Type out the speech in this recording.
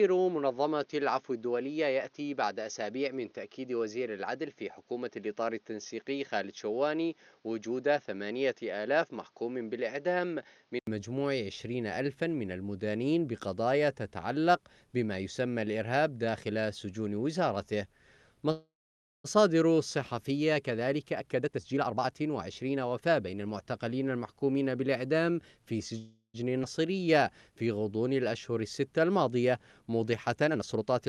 منظمة العفو الدولية يأتي بعد أسابيع من تأكيد وزير العدل في حكومة الإطار التنسيقي خالد شواني وجود ثمانية آلاف محكوم بالإعدام من مجموع عشرين ألفا من المدانين بقضايا تتعلق بما يسمى الإرهاب داخل سجون وزارته مصادر صحفية كذلك أكدت تسجيل 24 وفاة بين المعتقلين المحكومين بالإعدام في سجن ناصرية في غضون الأشهر الستة الماضية موضحة أن السلطات